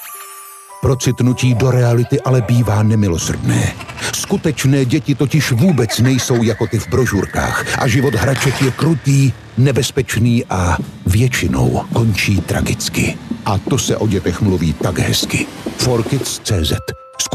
Procitnutí do reality ale bývá nemilosrdné. Skutečné děti totiž vůbec nejsou jako ty v brožurkách a život hraček je krutý, nebezpečný a většinou končí tragicky. A to se o dětech mluví tak hezky. Forkids.cz